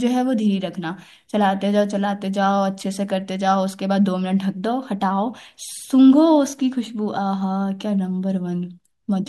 जो है वो धीरे रखना चलाते जाओ चलाते जाओ अच्छे से करते जाओ उसके बाद दो मिनट ढक दो हटाओ सूंघो उसकी खुशबू आहा क्या नंबर वन मजा